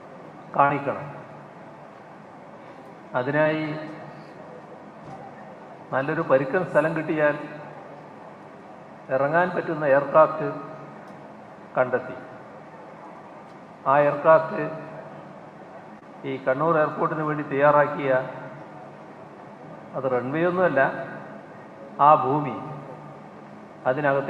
കാണിക്കണം അതിനായി നല്ലൊരു പരുക്കൻ സ്ഥലം കിട്ടിയാൽ ഇറങ്ങാൻ പറ്റുന്ന എയർക്രാഫ്റ്റ് കണ്ടെത്തി ആ എയർക്രാഫ്റ്റ് ഈ കണ്ണൂർ എയർപോർട്ടിന് വേണ്ടി തയ്യാറാക്കിയ അത് റൺവേ ഒന്നുമല്ല ആ ഭൂമി അതിനകത്തേക്ക്